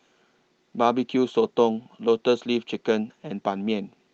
Barbecue Sotong Lotus Leaf Chicken and Ban Mian